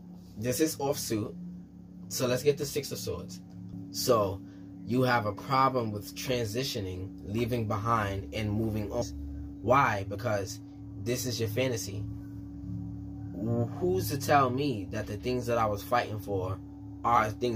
this is offsuit. So let's get the Six of Swords. So you have a problem with transitioning, leaving behind, and moving Why? Because this is your fantasy. Who's to tell me that the things that I was fighting for are things